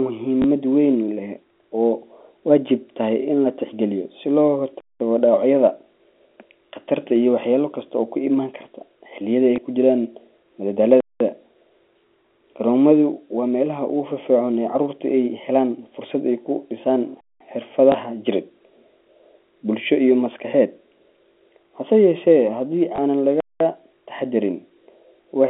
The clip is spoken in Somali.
muhiimad weyn leh oo ay waajib tahay in la tixgeliyo si looga hortago dhaawacyada, khatarta iyo waxyeello kasta oo ku imaan karta xilliyada ay ku jiraan madadaalada. Garoomadu waa meelaha ugu firfircoon ee carruurtu ay helaan fursad ay ku dhisaan xirfadaha jireed, bulsho iyo maskaxeed, hase yeeshee haddii aanan laga taxaddarin, waxay